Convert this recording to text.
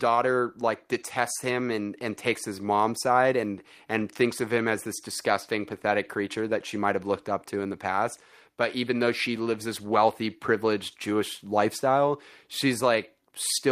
daughter like detests him and and takes his mom's side and and thinks of him as this disgusting, pathetic creature that she might have looked up to in the past. But even though she lives this wealthy, privileged Jewish lifestyle, she's like still